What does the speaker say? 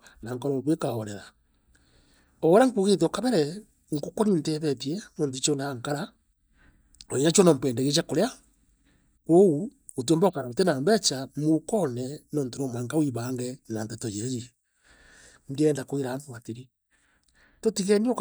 na nkoro eku ikaorera o area nkuugite o kabere nguku niititethatie nontu icianaa nkara na inya ao impenagia ca kurea kwou utiumba ukara utina mbecha muukone nontu no mwanka wiibange na teto jeeji ndienda kwira antu atiri tutigeni ukara